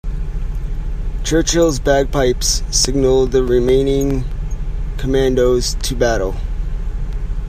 Churchill's bagpipes signalled the remaining Commandos to battle.